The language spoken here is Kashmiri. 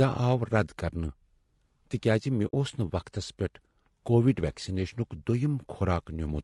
آو رد کرنہٕ تکیاز مےٚ اوس نہٕ وقتس پییٹھ کووڈ ویکسنیشنک دویم خوراک نیُمت